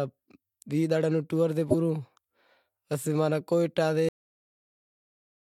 ویہہ زنڑاں رے ٹوئر تے پورو امیں کوئیٹا تھی